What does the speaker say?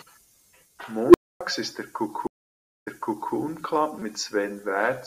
Montags ist der "Cocoon Club" mit Sven Väth